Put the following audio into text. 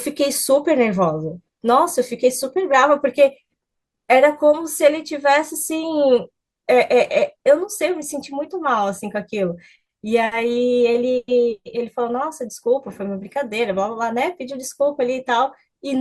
fiquei super nervosa. Nossa, eu fiquei super brava porque era como se ele tivesse assim, é, é, é, eu não sei, eu me senti muito mal assim com aquilo. E aí ele ele falou, nossa, desculpa, foi uma brincadeira, blá blá, blá, né? Pediu desculpa ali e tal e